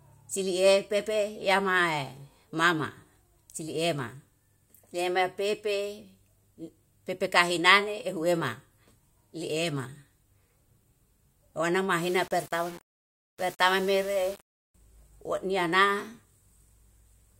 sili'e pepe yamae mama sili ema, le'ema pepe, pepe kahinane ehu ema liema oana mahina pertaumi, pertama mire woa niana,